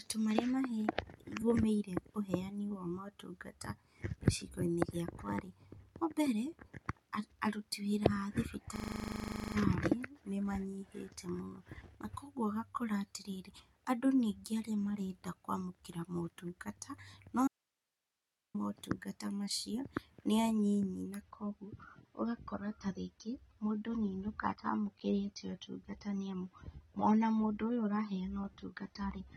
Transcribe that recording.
marĩa mahi gũmĩire ũheani wa motungata gĩcigo-inĩ gĩakwa rĩ, wambere, aruti wĩra a thibitarĩ nĩmanyihĩte mũno, na koguo ũgakora atĩrĩrĩ, andũ nĩ aingĩ arĩa marenda kwamũkĩra motungata, no motungata macio nĩ anini, na koguo, ũgakora ta rĩngĩ mũndũ noĩainũka atamũkĩrĩte ũtungata nĩamu, ona mũndũ ũyũ ũraheana ũtungata rĩ,